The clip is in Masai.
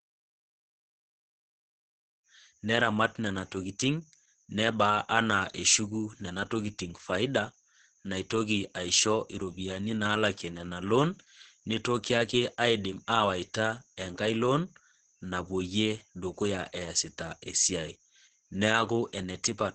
ainyanga ntokiting nemeeta neramat nena tokiting nebaa enaa eshuku nena tokiting faida naitoki aisho nena ropiyiani naalakie ina loon, nitoki ake aidim awaita enaake loon napwoyie dukuya esita esiai. neeku enetipata